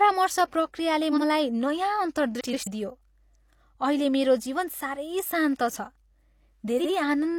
परामर्श प्रक्रियाले मलाई नयाँ अन्तर्दृष्टि दियो । अहिले मेरो जीवन साह्रै शान्त छ। धेरै आनन्द